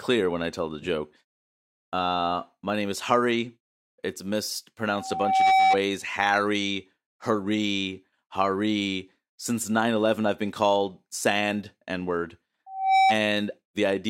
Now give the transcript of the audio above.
clear when I tell the joke. Uh, my name is Hari. It's mispronounced a bunch of different ways Harry, Hurry, Harry. Since 9 11, I've been called Sand, N word. And the idea